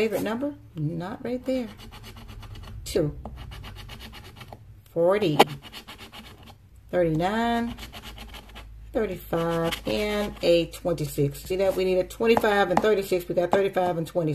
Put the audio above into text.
favorite number, not right there. 2, 40, 39, 35, and a 26. see that? We needed 25 and 36. We got 35 and 26.